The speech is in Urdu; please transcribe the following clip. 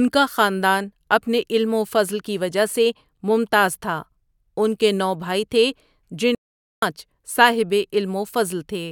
ان کا خاندان اپنے علم وفضل کی وجہ سے ممتاز تھا، ان کے نوبھائی تھے جن پانچ صاحب علم وفضل تھے۔